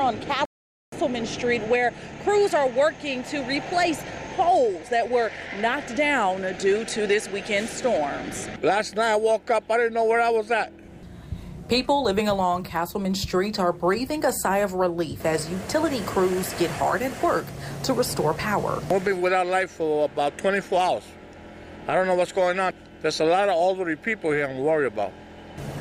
on Castleman Street where crews are working to replace poles that were knocked down due to this weekend's storms. Last night I woke up, I didn't know where I was at. People living along Castleman Street are breathing a sigh of relief as utility crews get hard at work to restore power. We've been without light for about 24 hours. I don't know what's going on. There's a lot of elderly people here I'm worried about.